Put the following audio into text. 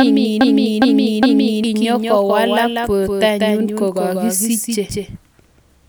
Kimataamininekei kinyokowalak porta nyu kokasikishe.